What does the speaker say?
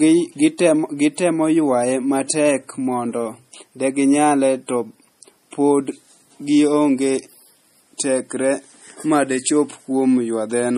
gitemo ywaye matek mondo deginyale to pod gionge tekre madechop kuom ywa dheno.